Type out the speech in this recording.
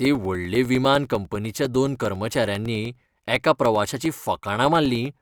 ते व्हडले विमान कंपनीच्या दोन कर्मचाऱ्यांनी एका प्रवाशाचीं फकांणां मारली